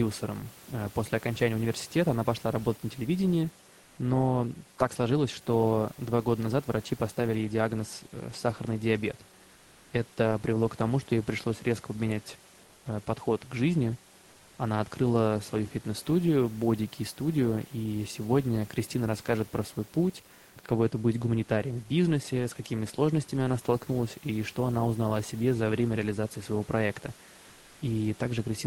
продюсером. Э, после окончания университета она пошла работать на телевидении, но так сложилось, что два года назад врачи поставили ей диагноз э, сахарный диабет. Это привело к тому, что ей пришлось резко поменять подход к жизни она открыла свою фитнес-студию, бодики студию, и сегодня Кристина расскажет про свой путь, каково это быть гуманитарием в бизнесе, с какими сложностями она столкнулась и что она узнала о себе за время реализации своего проекта. И также Кристина